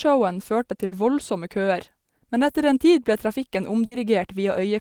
Chow-chowen førte til voldsomme køer , men etter en tid ble trafikken omdirigert via